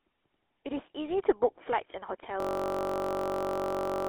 it is easy to book flights and hotels